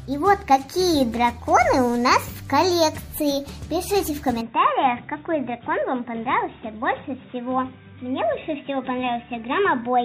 И вот какие драконы у нас в коллекции. Пишите в комментариях, какой дракон вам понравился больше всего. Мне больше всего понравился громобой.